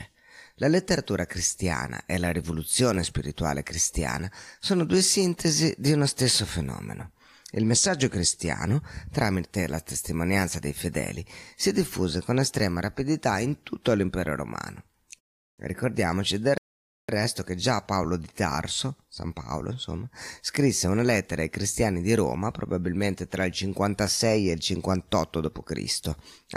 La letteratura cristiana e la rivoluzione spirituale cristiana sono due sintesi di uno stesso fenomeno. Il messaggio cristiano, tramite la testimonianza dei fedeli, si diffuse con estrema rapidità in tutto l'impero romano. Ricordiamoci del resto che già Paolo di Tarso, San Paolo insomma, scrisse una lettera ai cristiani di Roma probabilmente tra il 56 e il 58 d.C.,